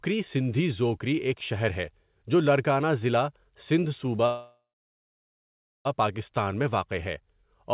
سندھی ژوکری ایک شہر ہے جو لاڑکانہ ضلع، سندھ صوبہ، پاکستان میں واقع ہے